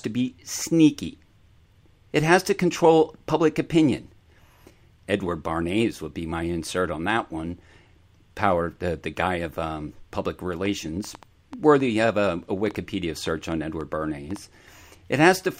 to be sneaky. It has to control public opinion. Edward Bernays would be my insert on that one. Power, the, the guy of um, public relations, worthy of a, a Wikipedia search on Edward Bernays. It has to